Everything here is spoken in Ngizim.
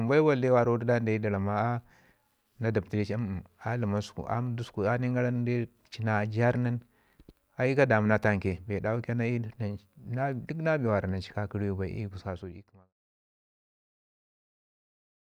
bai balle warau da ramma da ramma dabti di ci amm amm, a dlamau nin səku aamm dəsƙu a nin gara inde li na jarr nin ai ka damina tamke. Bee dawu ke nan cu ke nan na bee nancu ka ruwei bai ii gususku kasau ii kəma ga nancu na ti kəma na atu